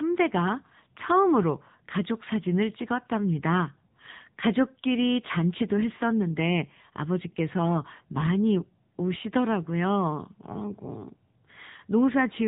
3대가 처음으로 가족 사진을 찍었답니다. 가족끼리 잔치도 했었는데 아버지께서 많이 우시더라고요. 아이고. 농사